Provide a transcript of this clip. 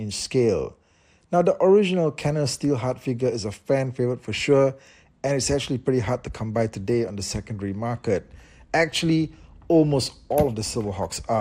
inch scale. Now the original Kenner steel hard figure is a fan favorite for sure and it's actually pretty hard to come by today on the secondary market. Actually, almost all of the Silverhawks